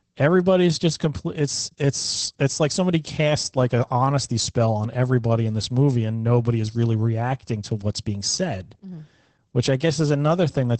everybody's just complete it's it's it's like somebody cast like an honesty spell on everybody in this movie and nobody is really reacting to what's being said mm-hmm. which i guess is another thing that's